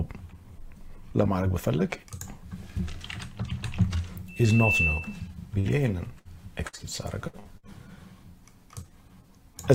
ለማድረግ ብፈልግ ኢዝ ኖት ነው ብዬ ይህንን ኤክስኪዩት አድርገው